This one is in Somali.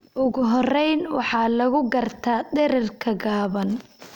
Ugu horrayn waxa lagu gartaa dherer gaaban.